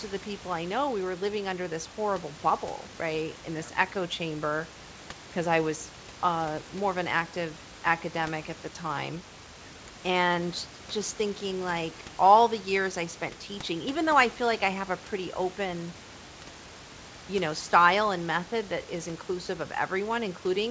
of the people I know, we were living under this horrible bubble, right? In this echo chamber because I was uh, more of an active academic at the time yeah. and just thinking like all the years I spent teaching, even though I feel like I have a pretty open, you know, style and method that is inclusive of everyone, including